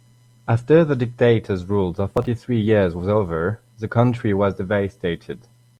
After the dictator's rule of fourty three years was over, the country was devastated.